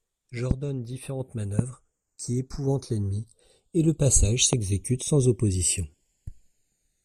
J'ordonne différentes manoeuvres, qui épouvantent l'ennemi, et le passage s'exécute sans opposition.